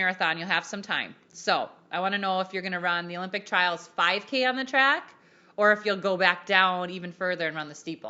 marathon, you'll have some time. So, I want to know if you're going to run the Olympic trials 5k on the track or if you'll go back down even further and run the steeple.